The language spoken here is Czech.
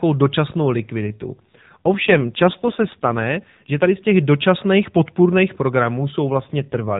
dočasnou likviditu. Ovšem, často se stane, že tady z těch dočasných podpůrných programů jsou vlastně trvalý